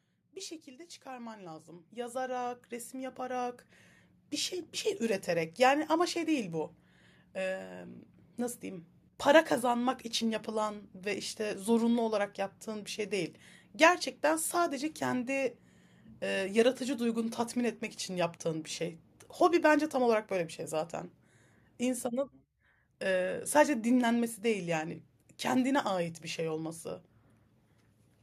bir şekilde çıkarman lazım. Yazarak, resim yaparak, bir şey bir şey üreterek yani ama şey değil bu. eee, nasıl diyeyim para kazanmak için yapılan ve işte zorunlu olarak yaptığın bir şey değil. Gerçekten sadece kendi eee, yaratıcı duygunu tatmin etmek için yaptığın bir şey. Hobi bence tam olarak böyle bir şey zaten. İnsanın eee, sadece dinlenmesi değil yani kendine ait bir şey olması.